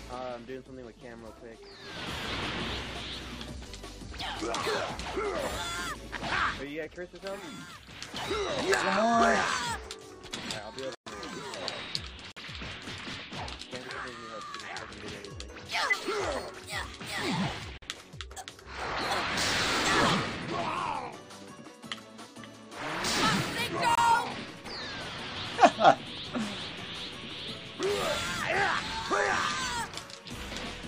Uh, I'm doing something with Cam real quick. Are you at Chris or something? Yeah. Alright, I'll be over